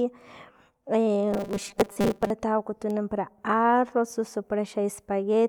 wix katsiy para tawakutun para arros osu xa espaguetti